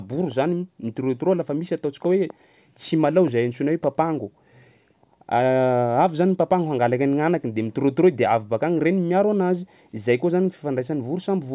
zana-boro zany mitorotoroa lafa misy ataontsika hoe tsimalaho izay antsoina hoe papango avy zany ny papango hangalaky gn'agnakiny de mitorotoroy de avy baka agny ny reniny miaro anazy, zay ko zany fifandraisan'ny voro samby